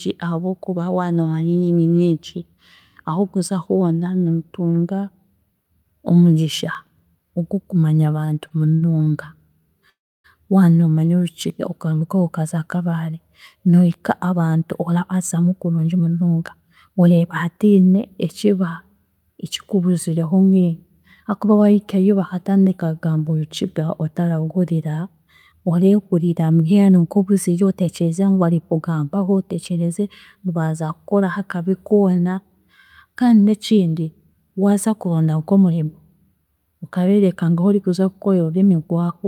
ahabw'okuba waanooanya enimi nyingi, ahookuza hoona nimutunga omugisha ogw'okumanya abantu munonga. Waanoomanya Orukiga okarugaaha okaza Kabale, noohika abantu orabazamu kurungi munonga oreeba hatiine ekiba ekikubuzireho mbwenu, haakuba waahikayo bakatandika kugamba Orukiga otararuhurira, oreehurira mbwenu nk'obuzire oteekyereze ngu bari kukugambaho, oteekyereze baaza kukukoraho akabi koona. Kandi n'ekindi, waaza kuronda nk'omurimo, okabeereka ngu ahoorikuza kukorera orurimi rwaho